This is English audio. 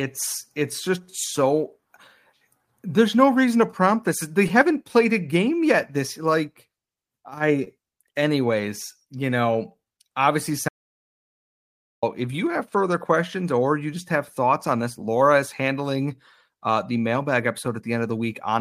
it's it's just so there's no reason to prompt this. They haven't played a game yet. This like I anyways, you know, obviously sound below. If you have further questions or you just have thoughts on this, Laura is handling uh, the mailbag episode at the end of the week on